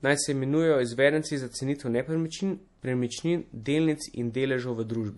naj se imenujejo izvedenci za cenitev nepremičnin, premičnin, delnic in deležev v družbi.